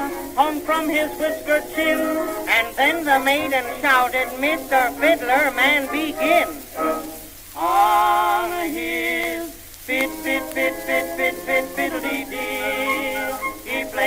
hung from his whiskered chin. And then the maiden shouted, Mr. Fiddler, man, begin. On his fit, fit, fit, fit, fit, fit, fiddle-dee-dee, he